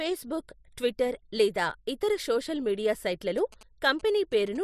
Facebook, Twitter లేదా ఇతర social media సైట్లలో కంపెనీ పేరును